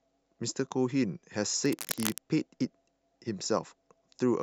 Mister Cohen has said he paid it himself through a